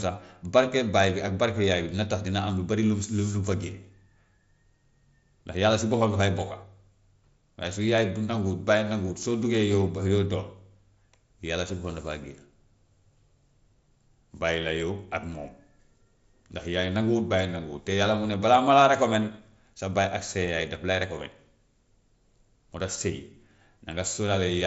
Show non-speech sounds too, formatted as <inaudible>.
sax barke baay bi ak barke yaay bi dina tax dina am lu bêri lu mu si <noise> lu mu fa génne, ndax yàla si boppam dafay bokka. Waaye su yaay bi nanguwut, baay nanguwut soo duggee yow ba yow doom, yàlla si boppam <noise> dafa génn, bàyyi la yow ak moom, ndax yaay nanguwut, baay nanguwut, te yàlla mu ne balaa ma laa recommand sa baay ak sa yaay daf lay recommand. Moo tax sëy nanga sóoraale